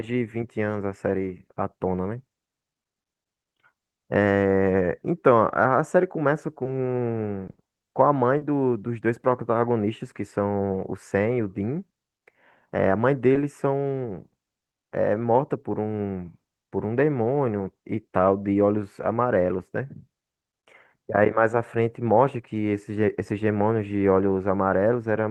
de 20 anos a série à tona, né? É, então, a, a série começa com, com a mãe do- dos dois protagonistas, que são o Sam e o Dean. É, a mãe deles são é, morta por um, por um demônio e tal, de olhos amarelos, né? E aí mais à frente mostra que esses, ge- esses gemônios de olhos amarelos era